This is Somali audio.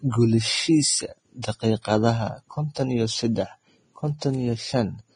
goolashiisa daqiiqadaha konton iyo sedax, konton iyo shaan,